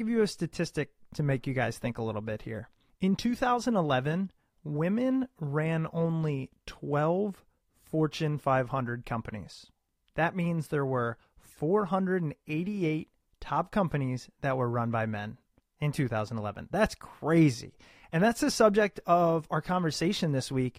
give you a statistic to make you guys think a little bit here. In 2011, women ran only 12 Fortune 500 companies. That means there were 488 top companies that were run by men in 2011. That's crazy. And that's the subject of our conversation this week,